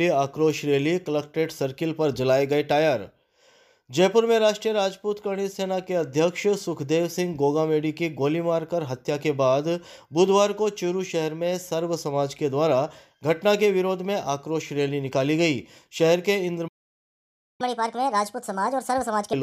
आक्रोश rally collectorate circle पर जलाए गए टायर जयपुर में राष्ट्रीय राजपूत कर्णी सेना के अध्यक्ष सुखदेव सिंह गोगामेडी की गोली मारकर हत्या के बाद बुधवार को चूरू शहर में सर्व समाज के द्वारा घटना के विरोध में आक्रोश रैली निकाली गई शहर के इंद्रमणि पार्क में राजपूत समाज और सर्व समाज के